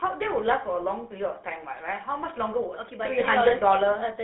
how they will last for a long period of time right how much longer was three hundred dollars